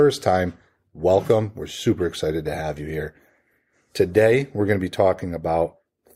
first time, welcome. We're super excited to have you here. Today, we're going to be talking about